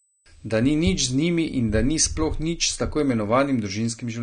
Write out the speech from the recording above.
Da ni nič z njimi in da ni sploh nič s tako imenovanim družinskim